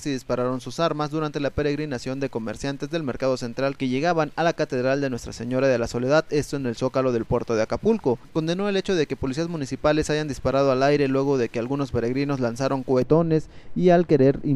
si dispararon sus armas durante la peregrinación de comerciantes del mercado central que llegaban a la Catedral de Nuestra Señora de la Soledad, esto en el zócalo del puerto de Acapulco. Condenó el hecho de que policías municipales hayan disparado al aire luego de que algunos peregrinos lanzaron cohetones y al querer